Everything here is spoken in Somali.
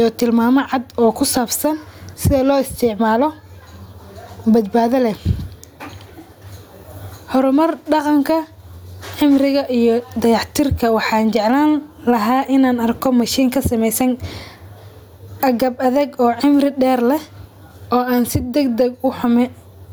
tilmama caad oo kusabsaan si loo isticmaalo baadbada leeh. Hormar daqanka cimriga iyo dagax tirka waxan jeclan laha inaa arko machine kasamesan agaab adag oo cimri deer leeh oo an si daagdag u